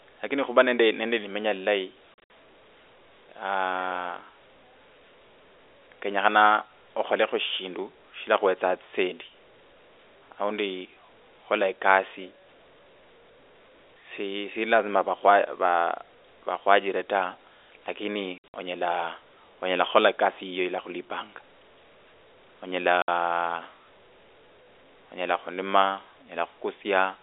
Lakini khuvaa nende nende limenya lilayi aaah kenyekhana okholekho shindu shilakwetsa tsisendi, aundi khu khukhola ekasi si sili lazima vakhua vakhuajire ta lakini onyela onyela khukhola ekasi yiyo ilakhupanga onyela onyela okhulima onyela khukusya